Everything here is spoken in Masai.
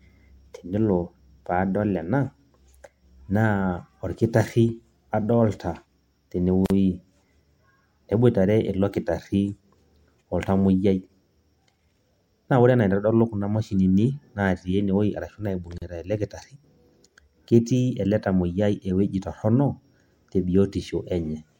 tenelo pee adol enanaa orkitari adoolta. tene wueji neboirtare ele kitari oltamoyiai. naa ore anaa enaitodolu kuna mashini ninatii ene wueji arashu naibungita ele kitari. keti ele tamaoyiai ewueji torono. tebiotisho enye.